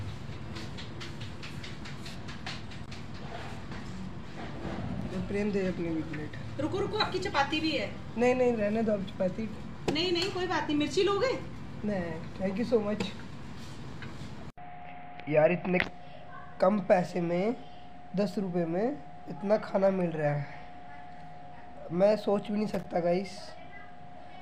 प्रेम दे अपनी विकलेट रुको रुको आपकी चपाती भी है नहीं नहीं रहने दो आप चपाती नहीं नहीं कोई बात नहीं मिर्ची लोगे नहीं थैंक यू सो मच यार इतने कम पैसे में दस रुपये में इतना खाना मिल रहा है मैं सोच भी नहीं सकता गाइस